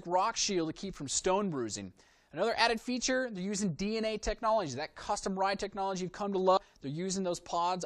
rock shield to keep from stone bruising. Another added feature, they're using DNA technology, that custom ride technology you've come to love. They're using those pods